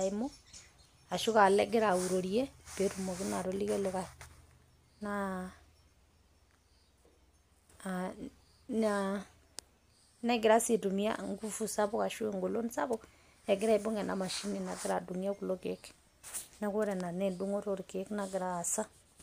aimu ashu kaalo egira aurorie peetumoki naa atoliki likae negira sii aitumiya engufu sapuk ashu engolon sapuk egira aibung' ena mashini nagira adung'ie kulo keek, neaku ore ena naa endung'oto orkeek nagira aasa.